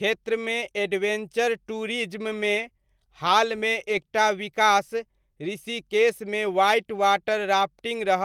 क्षेत्रमे एडवेञ्चर टूरिज्ममे हालमे एक टा विकास ऋषिकेशमे व्हाइट वाटर राफ्टिङ्ग